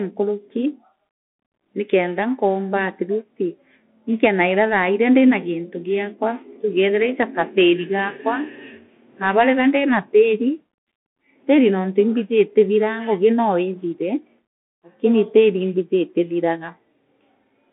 nkuruki nikendaa nkomba atleast inkerairaa thairia ndira gintu giakua tuugethire ija gatiri gaakwa Kaaba riria ndina tiiri tiiri nontu imbiji itithiraa ngugi nooithiree lakini tiri imbiji itithiraga